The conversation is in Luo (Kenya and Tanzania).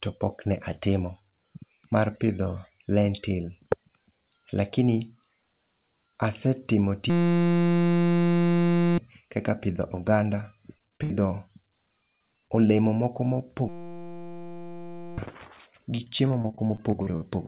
to pok ne atimo, mar pidho lentil. Lakini asetimo tije kaka pidho oganda, pidho olemo moko mopogore gi chiemo moko mopogore opogore